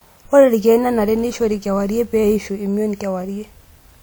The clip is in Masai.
Ore ilkeek nenare neishoori keawirie pee eishu emion kewarie.